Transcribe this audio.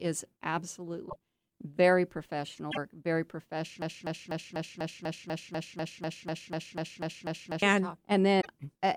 is absolutely very professional work, very professionally and, and then uh,